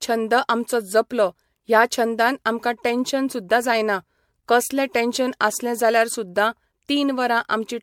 छंद आमचो जपलो ह्या छंदान आमकां टेन्शन सुद्दां जायना कसलें टेन्शन आसलें जाल्यार सुद्दां तीन वरां आमची